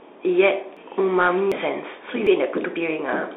yet umami sense so you in that putu-piring ah